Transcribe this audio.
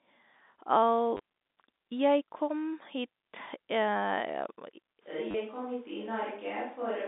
jeg kom hit Jeg kom hit i Norge for